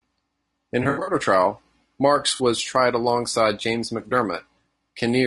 In her murder trial, Marks was tried alongside James McDermott, Kinnear's